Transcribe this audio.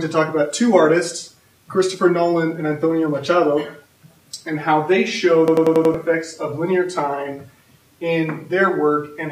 to talk about two artists, Christopher Nolan and Antonio Machado, and how they show effects of linear time in their work and